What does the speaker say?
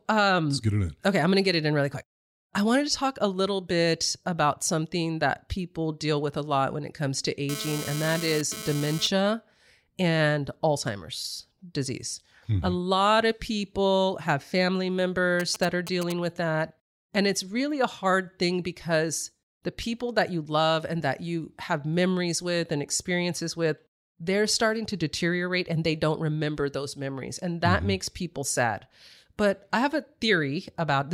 um, let's get it in. Okay, I'm going to get it in really quick. I wanted to talk a little bit about something that people deal with a lot when it comes to aging, and that is dementia and Alzheimer's disease. Mm-hmm. A lot of people have family members that are dealing with that. And it's really a hard thing because the people that you love and that you have memories with and experiences with, they're starting to deteriorate and they don't remember those memories. And that mm-hmm. makes people sad but I have a theory about